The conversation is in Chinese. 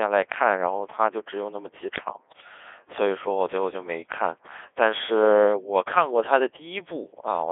间来看，然后他就只有那么几场，所以说我最后就没看。但是我看过他的第一部啊，我